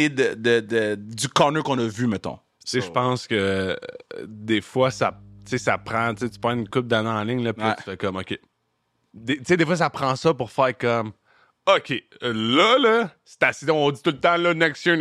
de, du Connor qu'on a vu, mettons. Tu sais, je pense que euh, des fois, ça, ça prend. Tu prends une coupe d'années en ligne, là, puis tu fais comme OK. Tu sais, des fois, ça prend ça pour faire comme OK, euh, là, là, c'est assez. On dit tout le temps, là, next year,